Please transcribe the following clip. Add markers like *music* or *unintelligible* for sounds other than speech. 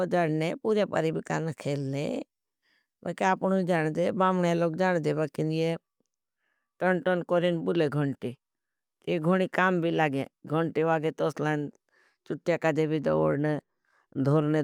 काम भी लागे, *unintelligible* गौंटी बागे तोसलान चुट्ट्या का देवी दो ओडने, धोरने